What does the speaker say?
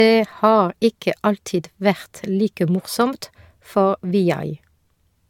det har ikke alltid vært like morsomt for Vijay.